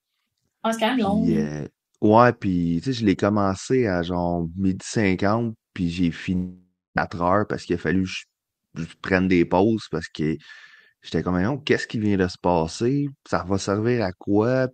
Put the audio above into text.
Ah, c'est quand même long. Euh, ouais, puis, tu sais, je l'ai commencé à genre midi 50, puis j'ai fini quatre heures parce qu'il a fallu que je, prenne des pauses parce que j'étais comme, non, qu'est-ce qui vient de se passer? Ça va servir à quoi?